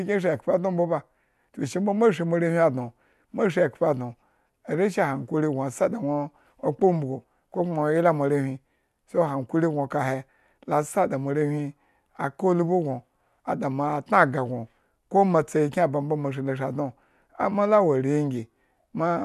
shi mbo mashi moarenwhi a nwo moa shi ekbo anwo reshi hankuri no a sa da nwo kpo umbugu ko kuma o yrag moarenwhi so hankuri nwo ka he la sa da ma arenwhi aka ulupu gno ada mo anag aga nwo ko matsayin kyen aba mbo moashi lo shi nwo a mo la wo ari gi ma